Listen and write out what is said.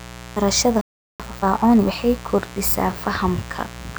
Barashada firfircooni waxay kordhisaa fahamka.